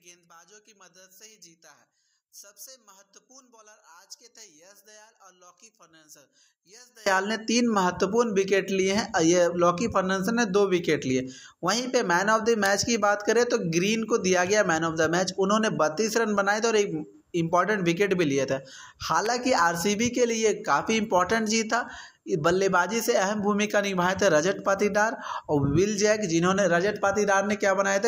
गेंदबाजों की मदद से ही जीता है सबसे महत्वपूर्ण बॉलर आज के थे यश दयाल और लॉकी फर्नांडसर यश दयाल ने तीन महत्वपूर्ण विकेट लिए हैं ये लॉकी फर्नांडसर ने दो विकेट लिए वहीं पे मैन ऑफ द मैच की बात करें तो ग्रीन को दिया गया मैन ऑफ द मैच उन्होंने बत्तीस रन बनाए थे और एक इम्पॉर्टेंट विकेट भी लिए थे हालांकि आरसीबी के लिए काफ़ी इम्पॉर्टेंट जीत था बल्लेबाजी से अहम भूमिका निभाए थे रजत पाटीदार और विल जैक जिन्होंने रजत पाटीदार ने क्या बनाए थे